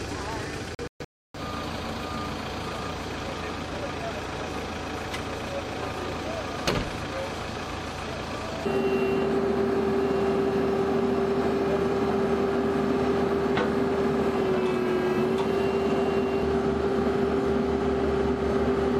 Thank you.